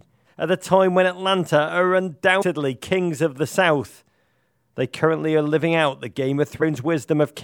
At a time when Atlanta are undoubtedly kings of the South, they currently are living out the Game of Thrones wisdom of